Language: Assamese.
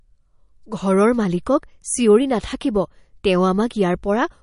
ঘৰৰ মালিকক চিঞৰি নাথাকিব। তেওঁ আমাক ইয়াৰ পৰা